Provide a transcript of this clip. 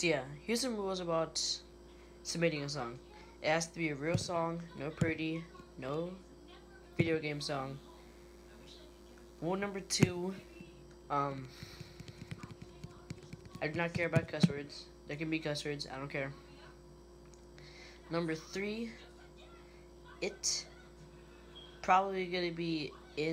yeah, here's some rules about submitting a song. It has to be a real song, no parody, no video game song. Rule number two, um, I do not care about cuss words. There can be cuss words, I don't care. Number three, it probably going to be